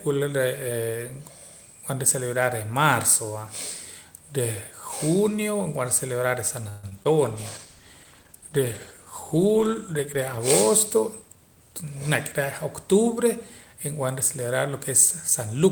wula re'ee nb'ara celebrar reh marzo va reh junio nb'ara celebrar reh san antonio reh julio nek' reh agosto nek' reh octubre nb'ara celebrar lo ke es san